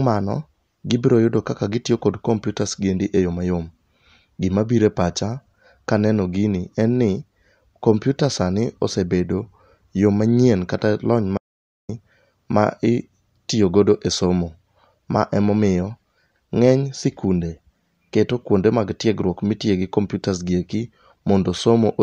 mano, gibro yudo kaka gitiyo kod kompyutas gi e yo mayom. Gi mabiro e pacha, kaneno gini en ni, kompyuta sani osebedo yo manyien kata lony manyasani, ma itiyo godo e somo. Ma emomiyo, ng'eny sikunde keto kuonde mag tiegruok mitiye gi kompyutas gi eki mondo somo